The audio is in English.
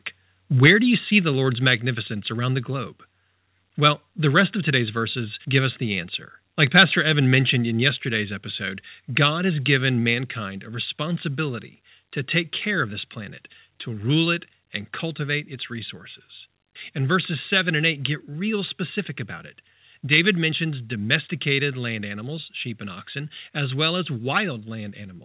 Where do you see the Lord's magnificence around the globe? Well, the rest of today's verses give us the answer. Like Pastor Evan mentioned in yesterday's episode, God has given mankind a responsibility to take care of this planet, to rule it and cultivate its resources. And verses 7 and 8 get real specific about it. David mentions domesticated land animals, sheep and oxen, as well as wild land animals.